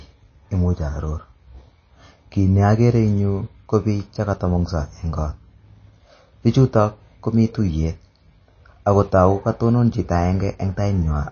imuch aaror kiit ne akere ing yu ko biik che ka tomgonyso eng koot chutok komii tuiyet akotaku katonon chito akenge eng tait nywa